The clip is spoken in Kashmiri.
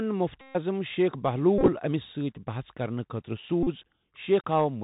ہن مفتی اعظم شیخ بہلول أمِس سۭتۍ بحث کرنہٕ خٲطرٕ سوز، شیخ آو